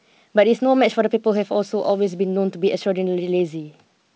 but it is no match for the people have also always been known to beextraordinarilylazy